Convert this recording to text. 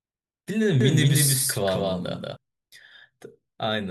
Bildin mi? Minibüs kıvamında. Aynen.